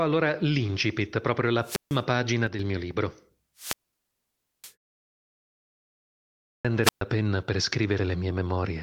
allora l'incipit, proprio la pagina del mio libro. prendere la penna per scrivere le mie memorie,